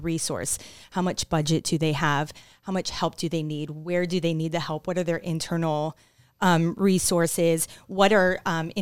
resource. How much budget do they have? How much help do they need? Where do they need the help? What are their internal um, resources? What are, um, in